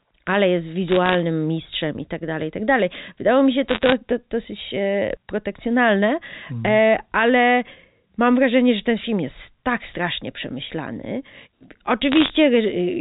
ale jest wizualnym mistrzem i tak dalej, i tak dalej. Wydało mi się to, to, to dosyć e, protekcjonalne, mhm. e, ale mam wrażenie, że ten film jest tak strasznie przemyślany. Oczywiście